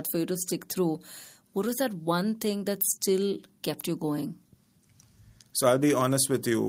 for you to stick through. What was that one thing that still kept you going? So I'll be honest with you.